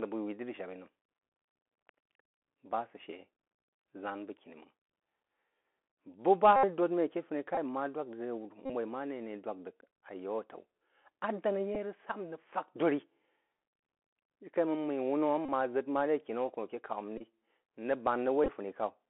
rəg bəg wui drī shab-ī nəm. Bá dōd mme ake funi k’aí mmá dwak rəg ré wúrú n weí máré ané dwak rəg ayaú atáú. Adəna-yeí asá n rəg fàk dod-rī, jiri kaí máng mmeí wunō mma ʒəd maré khinaú kəhn aké k’au mmí rí n rəg bān n rəg waí funì k’au,